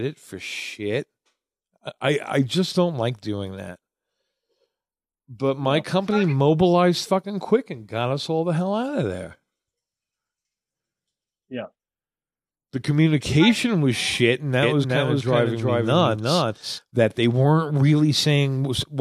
for shit. I, I just don't like doing that. But my company mobilized fucking quick and got us all the hell out of there. Yeah. The communication was shit, and that was kind of driving me nuts that they weren't really saying